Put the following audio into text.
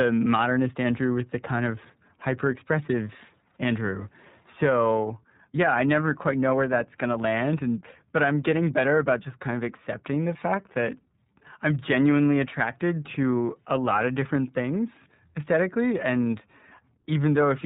the modernist Andrew with the kind of hyper expressive Andrew. So, yeah, I never quite know where that's going to land. And, but I'm getting better about just kind of accepting the fact that I'm genuinely attracted to a lot of different things aesthetically. And even though if